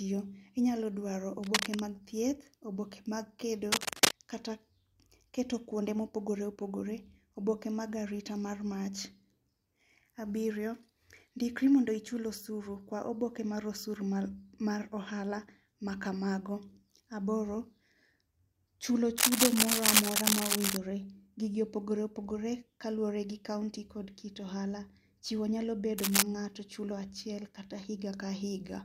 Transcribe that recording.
Inyalo dwaro oboke mag thieth, obeke mag kedo, kata keto kuonde mopogore opogore. Oboke mag arita mar mach. Abiryo. Ndikri mondo ichul osuru. Kwa oboke mar usuru mar ohala ma kamago. Aboro. Chulo chudo moro amora mowinjore. Gigi opogore opogore ka luwore gi kaunti kod kit ohala. Chiwo nyalo bedo ma ng'ato chulo achiel kata higa ka higa.